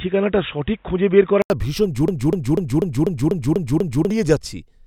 ঠিকানাটা সঠিক খুঁজে বের করাটা ভীষণ জটিল হারিয়ে যাচ্ছি।